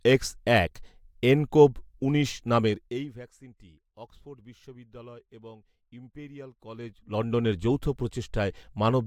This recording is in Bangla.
এক এনকোভ উনিশ নামের এই ভ্যাকসিনটি অক্সফোর্ড বিশ্ববিদ্যালয় এবং ইমপেরিয়াল কলেজ লন্ডনের যৌথ প্রচেষ্টায় মানবদেহে